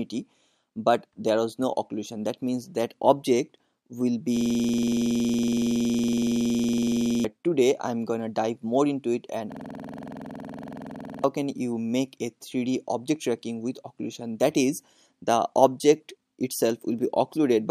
unity but there was no occlusion that means that object will be but today i'm gonna dive more into it and how can you make a 3d object tracking with occlusion that is the object itself will be occluded